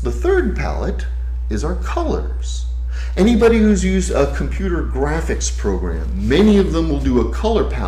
the third palette is our colors. Anybody who's used a computer graphics program, many of them will do a color palette